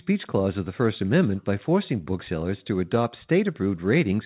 speech clause of the First Amendment by forcing booksellers to adopt state approved ratings